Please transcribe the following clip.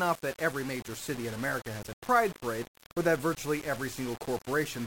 enough that every major city in America has a pride parade or that virtually every single corporation